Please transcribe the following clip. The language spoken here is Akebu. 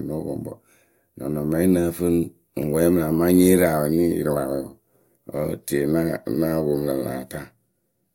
rɨ no wɨpoŋkpǝ. Nɔnɔmɛyǝ we wǝ́ ŋ nǝ́ǝ fɨ ŋ wɛɛlɩ mɨ lǝ̈ amaa nyée re awɛ nyɨ ŋ yɩrɩ awɛ wǝ́ tieyǝ ŋ nóo poŋ mɨ lǝ̈ ata wǝ.